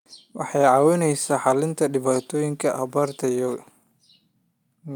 Waxay caawisaa xallinta dhibaatooyinka abaarta iyo